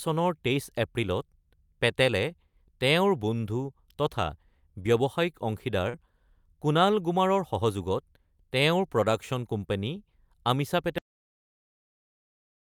চনৰ ২৩ এপ্ৰিলত পেটেলে তেওঁৰ বন্ধু তথা ব্যৱসায়িক অংশীদাৰ কুনাল গুমাৰৰ সহযোগত তেওঁৰ প্ৰডাকচন কোম্পানী আমীছা পেটেল